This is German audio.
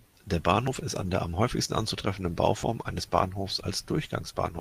Der Bahnhof ist an der am häufigsten anzutreffenden Bauform eines Bahnhofs als Durchgangsbahnhof